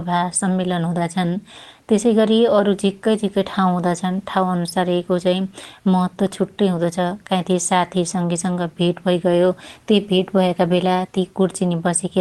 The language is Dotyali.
सभा सम्मेलन हुदाछन् त्यसैगरी अरु झिक्कै झीक्कै ठाँउ हुदा छन ठाँउ अनुसार यैको चाइ महत्तव छुट्टै हुदो छ । काईथी साथीसंगीसं भेट भैगयो त्यै भेट भयाका बेला ति कुर्चिनि बसिखेर